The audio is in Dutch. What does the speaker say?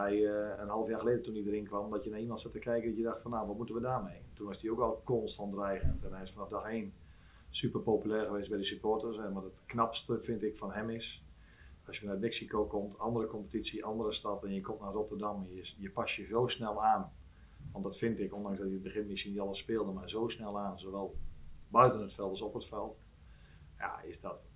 hij eh, een half jaar geleden toen hij erin kwam, dat je naar iemand zat te kijken dat je dacht van nou, wat moeten we daarmee? Toen was hij ook al constant dreigend en hij is vanaf dag één super populair geweest bij de supporters. En wat het knapste vind ik van hem is, als je naar Mexico komt, andere competitie, andere stad en je komt naar Rotterdam, en je, pas je zo snel aan. Want dat vind ik, ondanks dat hij in het begin misschien niet alles speelde, maar zo snel aan, zowel buiten het veld als op het veld. Ja, is dat